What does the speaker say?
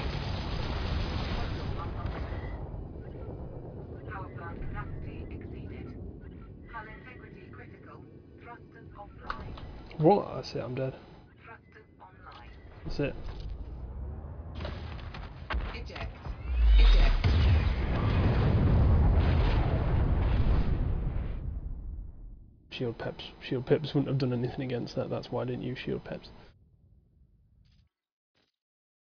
What? That's it, I'm dead. That's it. Eject. Eject. Shield pips. Shield pips wouldn't have done anything against that, that's why I didn't use shield pips.